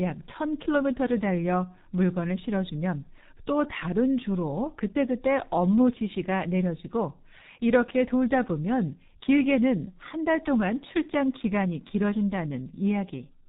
약 1000km를 달려 물건을 실어주면 또 다른 주로 그때그때 업무 지시가 내려지고 이렇게 돌다 보면 길게는 한 달 동안 출장 기간이 길어진다는 이야기.